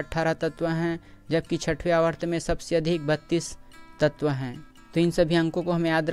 अट्ठारह तत्व हैं जबकि छठवें आवर्त में सबसे अधिक बत्तीस तत्व हैं तो इन सभी अंकों को हमें याद